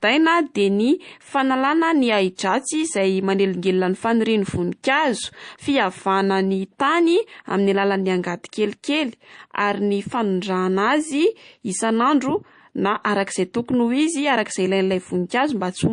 zaridaina de ny fanalana ny hai-dratsy izay manelingelina ny fanairan'ny voninkazo, fihavana ny tany amin'ny alalan'ny angady kelikely, ary ny fanondrahana azy isan'andro na arak'izay tokony ho izy arak'izay ilain'ilay voninkazo mba tsy ho